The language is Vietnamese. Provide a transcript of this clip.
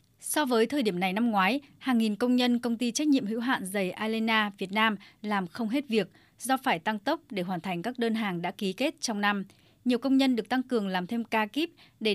So với thời điểm này năm ngoái, hàng nghìn công nhân công ty trách nhiệm hữu hạn giày Alena Việt Nam làm không hết việc do phải tăng tốc để hoàn thành các đơn hàng đã ký kết trong năm – nhiều công nhân được tăng cường làm thêm ca kíp để